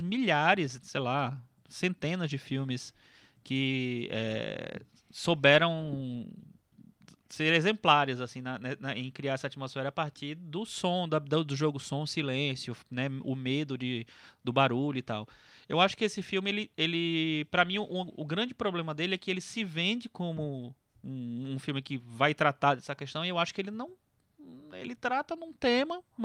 milhares, sei lá, centenas de filmes que é, souberam ser exemplares assim na, né, na, em criar essa atmosfera a partir do som da, do, jogo som silêncio né o medo de, do barulho e tal eu acho que esse filme ele, ele para mim o, o, grande problema dele é que ele se vende como um, um filme que vai tratar dessa questão e eu acho que ele não ele trata num tema,